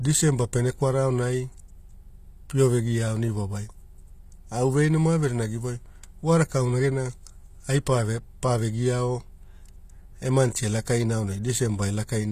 Disemba pene kwara aonai pio vegiao e manti e lakama aonai, Disemba elakaina